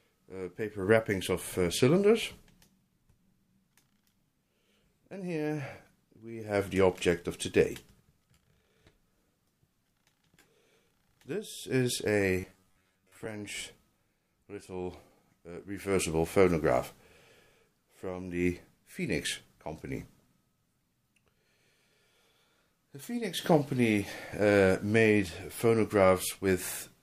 uh, paper wrappings of uh, cylinders. And here we have the object of today. This is a French little uh, reversible phonograph from the Phenix Company. The Phenix Company uh, made phonographs with